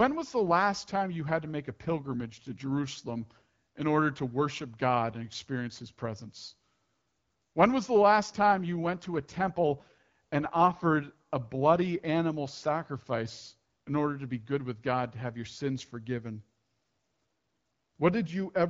when was the last time you had to make a pilgrimage to Jerusalem in order to worship God and experience His presence? When was the last time you went to a temple and offered a bloody animal sacrifice in order to be good with God, to have your sins forgiven? What did you ever